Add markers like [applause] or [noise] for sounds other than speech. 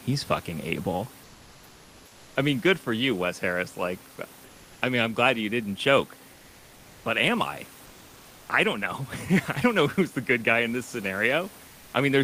He's fucking able. I mean, good for you, Wes Harris. Like, I mean, I'm glad you didn't choke, but am I? I don't know. [laughs] I don't know who's the good guy in this scenario. I mean, there's